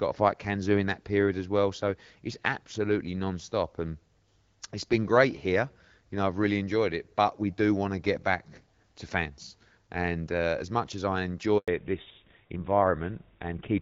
got to fight Can Xu in that period as well. So it's absolutely non stop. And it's been great here. You know, I've really enjoyed it. But we do want to get back to fans. And uh, as much as I enjoy this environment and keeping